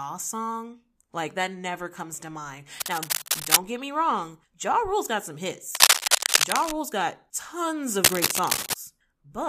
Ja song? Like that never comes to mind. Now, don't get me wrong, Ja Rule's got some hits. Ja Rule's got tons of great songs.